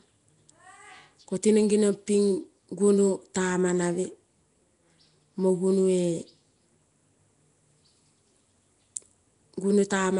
kopa tinen gono tama guno tama